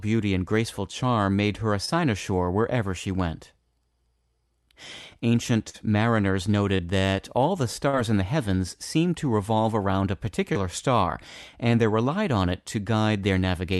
beauty and graceful charm made her a cynosure wherever she went. Ancient mariners noted that all the stars in the heavens seemed to revolve around a particular star, and they relied on it to guide their navigation.